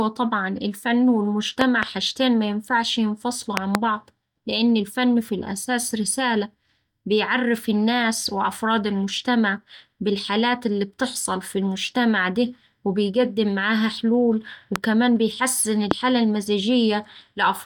طبعا، الفن والمجتمع حاجتين مينفعش ينفصلو عن بعض لأن الفن في الأساس رسالة بيعرف الناس وأفراد المجتمع بالحالات اللي بتحصل في المجتمع ده وبيقدم معاها حلول وكمان بيحسن الحالة المزاجية لأفراد